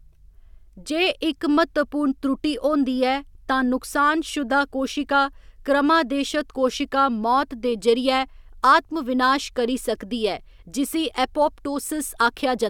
जे इक म्हत्तवपूर्ण त्रुटि होंदी ऐ, तां नुक्सानशुदा कोशिका क्रमादेशत कोशिका मौत दे जरियै आत्म विनाश करी सकदी ऐ, जिस्सी एपोप्टो सिस आखेआ